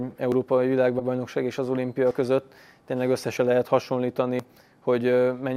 európai világbajnokság és az olimpia között. Tényleg össze se lehet hasonlítani, hogy